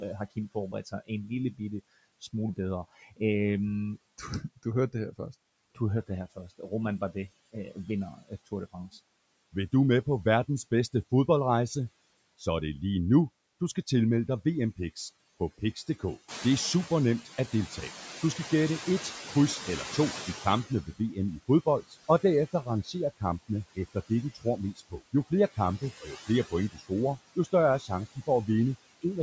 øh, har Kim forberedt sig en lille bitte smule bedre. Øhm, du, du hørte det her først. Du hørte det her først. Roman Bardet øh, vinder øh, Tour de France. Vil du med på verdens bedste fodboldrejse? Så er det lige nu, du skal tilmelde dig VM Picks på Picks.dk. Det er super nemt at deltage. Du skal gætte et kryds eller to i kampene ved VM i fodbold, og derefter rangere kampene efter det, du tror mest på. Jo flere kampe og jo flere point du scorer, jo større er chancen for at vinde en af